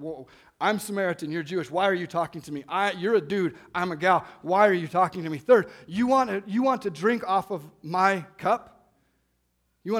Whoa, I'm Samaritan, you're Jewish. Why are you talking to me? I, you're a dude, I'm a gal. Why are you talking to me? Third, you want you want to drink off of my cup? You want